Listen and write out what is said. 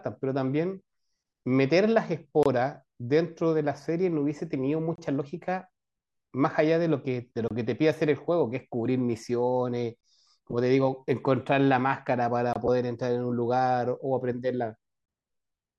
pero también meter las esporas dentro de la serie no hubiese tenido mucha lógica más allá de lo que, de lo que te pide hacer el juego, que es cubrir misiones, como te digo, encontrar la máscara para poder entrar en un lugar o aprenderla.